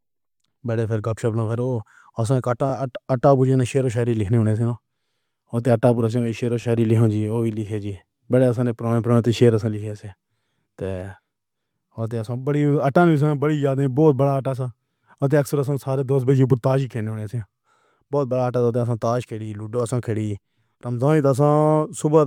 وڈے پھر گپ شپ کرو۔ آسان کاٹا۔ اٹّا بُرجی نے شیرا شاعری لکھنے ہونے سے تھا۔ آٹا روشنی شیرا شاعری لکھی ہوئی لکھی جی وڈے سارے پران پریم تے شیر لکھے سے تو ایسا وڈی اٹھانوے سے وڈی یاداں بہت وڈا سا اکشر سا سارے دوست تاش کھیڈنے ہونگے بہت وڈا آتا تھا۔ تاش کھیلی، لُوڈو کھیلی۔ رمضان دسوں صبح